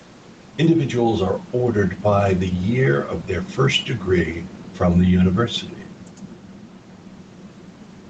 Individuals are ordered by the year of their first degree from the university.